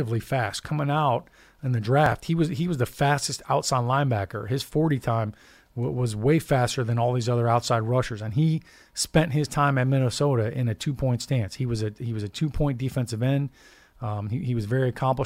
fast coming out in the draft. He was he was the fastest outside linebacker. His 40 time was way faster than all these other outside rushers, and he spent his time at Minnesota in a two point stance. He was a he was a two point defensive end. Um, he, he was very accomplished